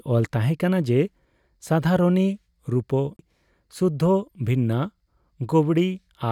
ᱚᱞ ᱛᱟᱸᱦᱮ ᱠᱟᱱᱟ ᱡᱮ ᱥᱟᱫᱷᱟᱨᱚᱱᱤ, ᱨᱩᱯᱠᱚᱞᱟᱯᱛᱤ, ᱥᱩᱫᱫᱷᱚ, ᱵᱷᱤᱱᱱᱟ, ᱜᱳᱣᱲᱤ